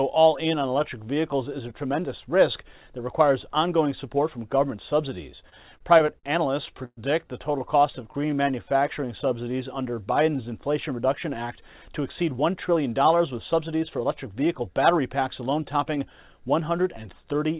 all in on electric vehicles is a tremendous risk that requires ongoing support from government subsidies. Private analysts predict the total cost of green manufacturing subsidies under Biden's Inflation Reduction Act to exceed $1 trillion, with subsidies for electric vehicle battery packs alone topping $130